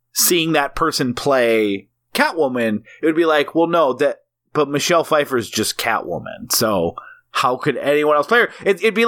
seeing that person play Catwoman, it would be like, well, no, that but Michelle Pfeiffer is just Catwoman, so how could anyone else play her? It, would be